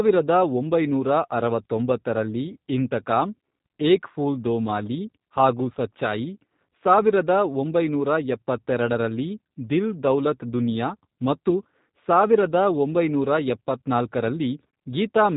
ಸಾವಿರದ ಒಂಬೈನೂರ ಅರವತ್ತೊಂಬತ್ತರಲ್ಲಿ ಇಂತಕಾಂ, ಏಕ್ ಫೂಲ್ ದೋ ಮಾಲೀ, ಹಾಗೂ ಸಚ್ಚಾಯಿ, ಸಾವಿರದ ಒಂಬೈನೂರ ಎಪ್ಪತ್ತೆರಡರಲ್ಲಿ ದಿಲ್ ದೌಲತ್ ದುನಿಯಾ ಮತ್ತು ಸಾವಿರದ ಒಂಬೈನೂರ ಎಪ್ಪತ್ನಾಲ್ಕರಲ್ಲಿ ಗೀತಾ